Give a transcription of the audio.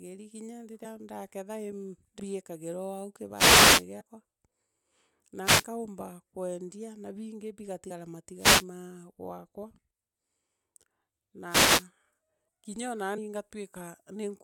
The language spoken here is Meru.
riria ndaketha ndi biikagira au kibandene. giakwa. na nkaumba kwendia. na bingi bigatiagara matigara ma gwaakwa. Na onani ngatuika ni